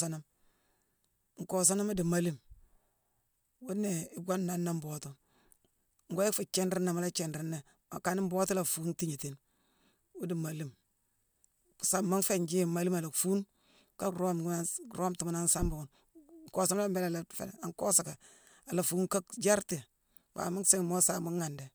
Nkoosaname dii maalima wuuna iwoo nanné mbootu. Ngoo yick fuu thiiriingma mu la thiiriini. Akane mbootu la fuune itiignéétima wuudu maalima. Saama nféé njii, maalima laa fuune kaa roome mass roometu ghuna an saambu ghune. Nkoosanama dan mbééla féé an koosaka. Ala fuune kaa jéérti, waama nsiighine, moo saame mu ghandi.